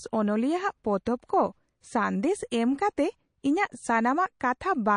ᱚᱱᱚᱞᱤᱭᱟᱹᱟᱜ ᱯᱚᱛᱚᱵ ᱠᱚ ᱥᱟᱸᱫᱮᱥ ᱮᱢ ᱠᱟᱛᱮ ᱤᱧᱟᱹᱜ ᱥᱟᱱᱟᱢᱟᱜ ᱠᱟᱛᱷᱟ ᱵᱟᱝ